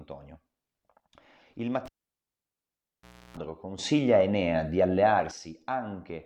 Antonio. Il mattino Evandro consiglia a Enea di allearsi anche